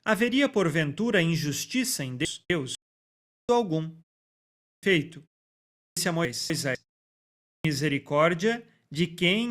Haveria porventura injustiça em Deus? algum. efeito, disse a Moisés: misericórdia de quem